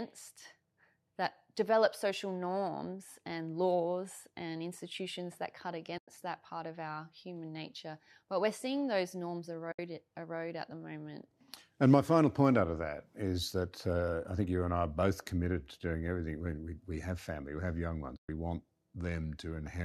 against that develop social norms and laws and institutions that cut against that part of our human nature. But we're seeing those norms erode, erode at the moment. And my final point out of that is that uh, I think you and I are both committed to doing everything. We, we, we, have family, we have young ones. We want them to inherit